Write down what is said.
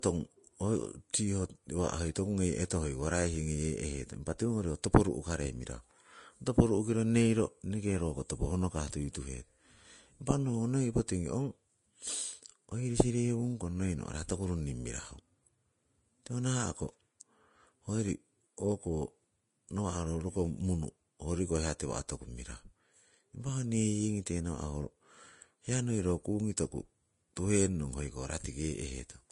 toku ho siho oigi, ngoyee'hetong, mewa topo ru'karei mirahu. topo ru'kiro neiro impa roko topo honokah tuituhetong. Impah ongnowo noi potingi ong oiri sirewungkong noi toku runni mirahu, tiko nahako hoyori hoko nawah oijori rokon munu oijori koh tiwa' toku mirahu. Impah ho neyingite nawa' ho hiya noi ho kungi toku turong hoiko ratikee'hetong.